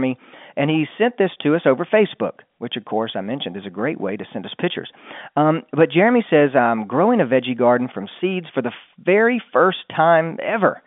and he sent this to us over Facebook which of course I mentioned is a great way to send us pictures. Um, but Jeremy says, I'm um, growing a veggie garden from seeds for the f- very first time ever.